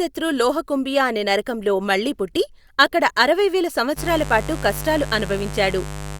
లోహకుంభియా అనే నరకంలో మళ్ళీ పుట్టి, అక్కడ అరవై వేల సంవత్సరాల పాటు కష్టాలు అనుభవించాడు.